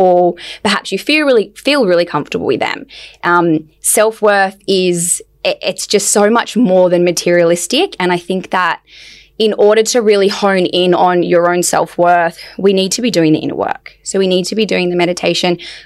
or perhaps you feel really feel really comfortable with them, um, self worth is it's just so much more than materialistic, and I think that in order to really hone in on your own self worth, we need to be doing the inner work. So we need to be doing the meditation,